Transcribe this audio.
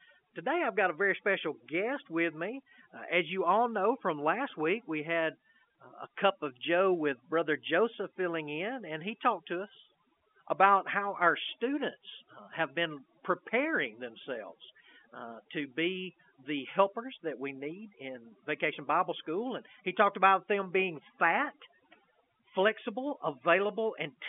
Today, I've got a very special guest with me. Uh, as you all know from last week, we had uh, a cup of Joe with Brother Joseph filling in, and he talked to us about how our students uh, have been preparing themselves uh, to be the helpers that we need in Vacation Bible School. And he talked about them being fat flexible, available, and